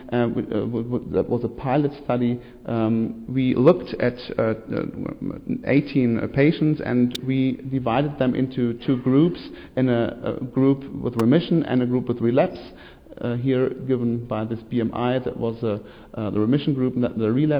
uh, we, uh, that was a pilot study. Um, we looked at uh, uh, 18 patients and we divided them into two groups: in a, a group with remission and a group with relapse. Uh, here given by this BMI that was uh, uh, the remission group and the relapse